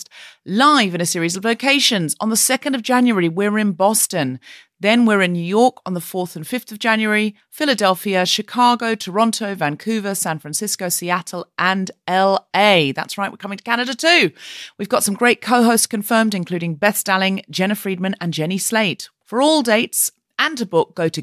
live in a series of locations. On the 2nd of January, we're in Boston. Then we're in New York on the 4th and 5th of January, Philadelphia, Chicago, Toronto, Vancouver, San Francisco, Seattle, and LA. That's right, we're coming to Canada too. We've got some great co hosts confirmed, including Beth Stelling, Jena Friedman, and Jenny Slate. For all dates and to book, go to